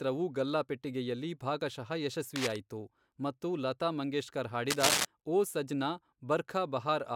ಚಿತ್ರವು ಗಲ್ಲಾಪೆಟ್ಟಿಗೆಯಲ್ಲಿ ಭಾಗಶಃ ಯಶಸ್ವಿಯಾಯಿತು ಮತ್ತು ಲತಾ ಮಂಗೇಶ್ಕರ್ ಹಾಡಿದ "ಓ ಸಜ್ನಾ ಬರ್ಖಾ ಬಹಾರ್